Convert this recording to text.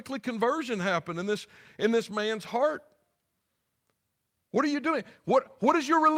conversion happened in this, in this man's heart. What are you doing? What, what is your